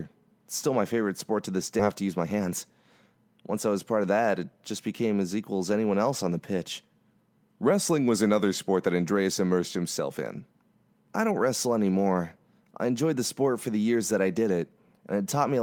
It's still my favorite sport to this day have to use my hands. Once I was part of that, it just became as equal as anyone else on the pitch. Wrestling was another sport that Andreas immersed himself in. I don't wrestle anymore. I enjoyed the sport for the years that I did it, and it taught me a